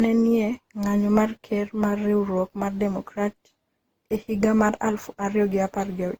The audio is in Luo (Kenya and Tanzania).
ne nie ng'anyo mar ker mar riwruok mar Democrat e higa mar aluf ariyo gi apar gi